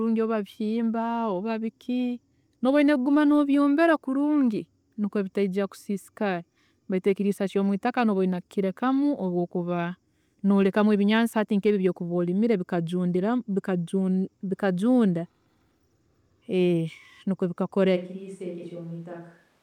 kurungi oba bihimba oba biki, noba oyine kuguma nobyombera kurungi nikwe biteija kusiisikara beitu ekiriisa kyomwitaka noba oyine kukirekamu obu okuba norekamu ebinyansihati nkebi ebi okuba orimire bikajunda nikwe bikakora ekiriisa eki ekyomwiitaka.